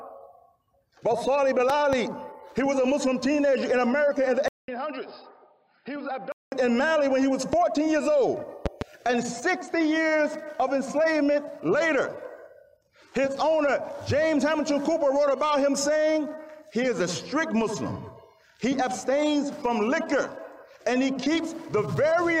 But Salih Bilali, he was a Muslim teenager in America in the 1800s. He was abducted in Mali when he was 14 years old. And 60 years of enslavement later, his owner, James Hamilton Couper, wrote about him saying, he is a strict Muslim. He abstains from liquor and he keeps the various